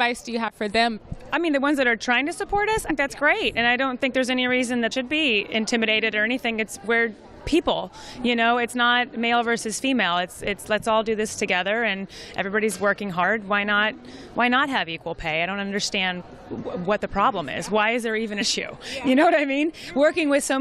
advice do you have for them? I mean, the ones that are trying to support us, I think that's great. And I don't think there's any reason that should be intimidated or anything. It's where people. You know, it's not male versus female. It's it's let's all do this together, and everybody's working hard. Why not? Why not have equal pay? I don't understand what the problem is why is there even issue you know what i mean working with so